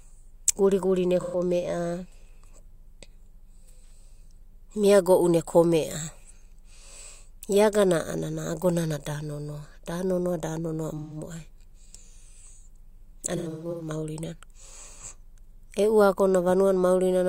Gurigurina ekome'a, miago'una ekome'a. Iagana a'anana agonana do nonoa, da nonoa, da nonoa momo'ai a'ana vanuana maurinana. E'u agona vanuana maurinana